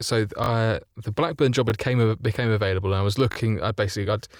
so uh, the Blackburn job had came became available, and I was looking. I basically got